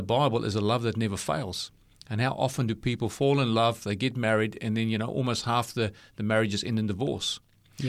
Bible is a love that never fails. And how often do people fall in love, they get married, and then, you know, almost half the, the marriages end in divorce?